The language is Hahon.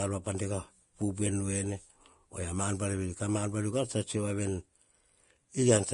pupui en ru eine. Ka mar buar veri ean tsa